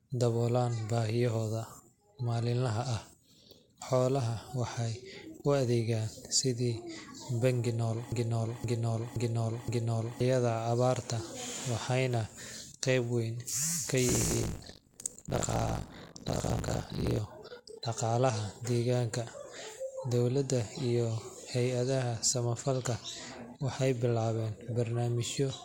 daboolaan baahiyahooda maalinlaha ah. Xoolaha waxay u adeegaan sidii bangi nool, xilliyada abaarta, waxayna qeyb weyn ka yihiin dhaqanka iyo dhaqaalaha deegaanka. Dowladda iyo hay’adaha samafalka waxay bilaabeen barnaamijyo